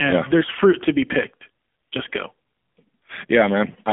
And yeah. there's fruit to be picked. Just go. Yeah, man. I